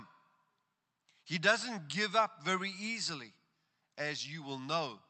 He doesn't give up very easily, as you will know